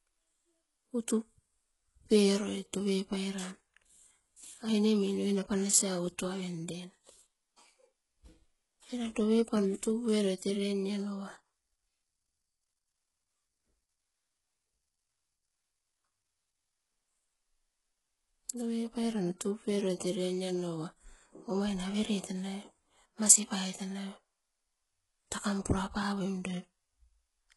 utup peroit dovepairan ainem oin apan nesia otoaven den era dovep dovepan eren nianova dovepairan utupuieroit eren nianova omain avere tanai masipai tanai takan puraparoim doit